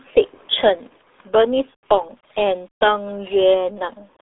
Sek Chern Bernice Ong and Tung Yue Nang